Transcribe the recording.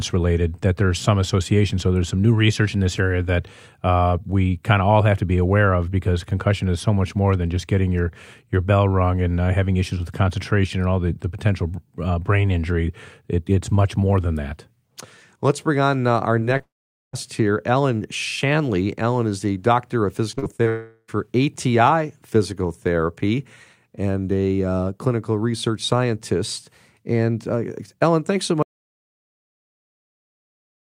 related, that there's some association. So there's some new research in this area that uh, we kind of all have to be aware of because concussion is so much more than just getting your, your bell rung and uh, having issues with concentration and all the, the potential uh, brain injury. It, it's much more than that. Let's bring on uh, our next guest here, Ellen Shanley. Ellen is the doctor of physical therapy for ATI Physical Therapy and a uh, clinical research scientist. And uh, Ellen, thanks so much increased